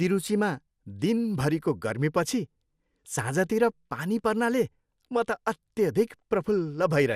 तिरुचीमा दिनभरीको गर्मीपछि साँझतिर पानी पर्नाले म त अत्याधिक प्रफुल्ल भइरहेँ।